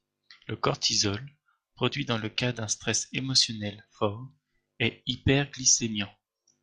Le cortisol, produit dans le cas d'un stress émotionnel fort, est hyperglycémiant.